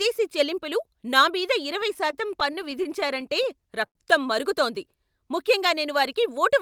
విదేశీ చెల్లింపుల నా మీద ఇరవై శాతం పన్ను విధించారంటే రక్తం మరుగుతోంది, ముఖ్యంగా నేను వారికి ఓటు